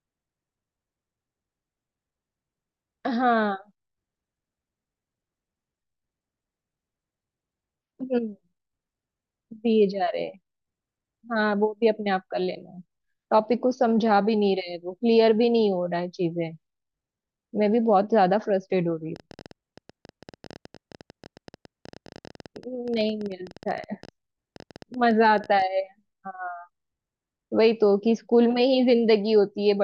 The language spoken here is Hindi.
हाँ हम्म, दिए जा रहे हैं हाँ वो भी अपने आप कर लेना है। टॉपिक को समझा भी नहीं रहे वो क्लियर भी नहीं हो रहा है चीजें मैं भी बहुत ज्यादा फ्रस्ट्रेट हो रही हूँ हम्म, नहीं मिलता है मजा आता है हाँ वही तो कि स्कूल में ही जिंदगी होती है